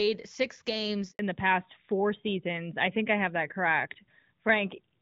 six games in the past four seasons. I think I have that correct. Frank,